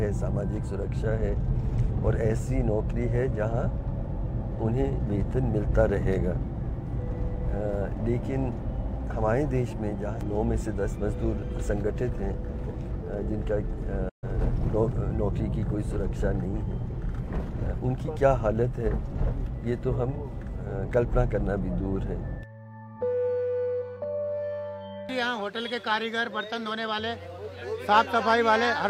है सामाजिक सुरक्षा है और ऐसी नौकरी है जहाँ उन्हें वेतन मिलता रहेगा आ, लेकिन हमारे देश में जहाँ नौ में से दस मज़दूर संगठित हैं जिनका नौ, नौकरी की कोई सुरक्षा नहीं है उनकी क्या हालत है ये तो हम कल्पना करना भी दूर है क्वालिटी यहाँ होटल के कारीगर बर्तन धोने वाले साफ सफाई वाले हर